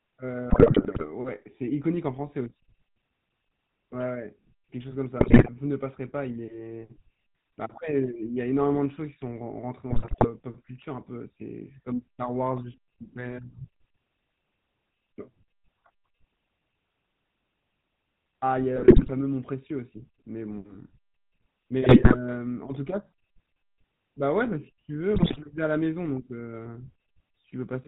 Euh, ouais, c'est iconique en français aussi. Ouais, ouais, quelque chose comme ça. Mais le Vous ne passerez pas, il est. Bah, Après, euh, il y a énormément de choses qui sont ren- rentrées dans la pop, pop culture un peu. C'est c'est comme Star Wars, juste. Ouais. Ah, il y a le fameux Mon Précieux aussi. Mais bon. Mais euh, en tout cas, bah ouais, bah, si tu veux, moi je le faisais à la maison, donc euh, si tu veux passer.